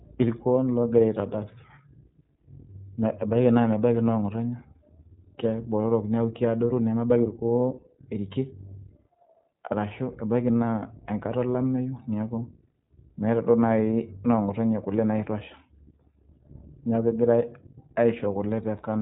irkuon ogirai aitadas. Ebaiki naa mebaki noong'otonye, kebotorok keadoru neeku mebaki orkuo irki, arashu ebaiki naa enkata olameyu neeku meeta duo nai noong'otonye kule naitosha. Neeku kegirai aisho kule te kando.